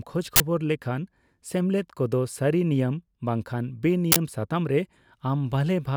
ᱠᱷᱚᱡᱠᱷᱚᱵᱚᱨ ᱞᱮᱠᱷᱟᱱ ᱥᱮᱢᱞᱮᱫ ᱠᱚᱫᱚ ᱥᱟᱨᱤ ᱱᱤᱭᱟᱹᱢ ᱵᱟᱝᱠᱷᱟᱟᱝ ᱵᱮᱱᱤᱭᱟᱹᱢ ᱥᱟᱛᱟᱢ ᱨᱮ ᱟᱢ ᱵᱷᱟᱞᱮ